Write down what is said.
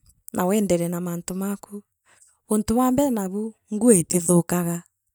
na weenderee na maantu maaku, untu wa mbere nabu nguu itithukaga.